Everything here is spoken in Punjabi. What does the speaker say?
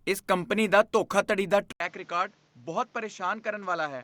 ਇਸ ਕੰਪਨੀ ਦਾ ਧੋਖਾਧੜੀ ਦਾ ਟਰੈਕ ਰਿਕਾਰਡ ਬਹੁਤ ਪ੍ਰੇਸ਼ਾਨ ਕਰਨ ਵਾਲਾ ਹੈ।